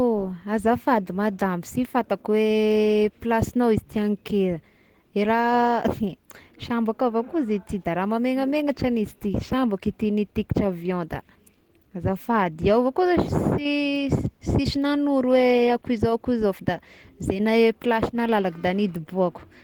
ôh, azafady madame sy fantako hoe plasignao izy ty agny ke, i raha he sambako avao koa zay ty da raha mahamegnamegnatra any izy ty, sambako ity nitikitry avion da azafady, iaho avao ko zashy sy sisy nanoro hoe ia koa zao ko zao fa da izay na e plasy nalalaky da nidoboako,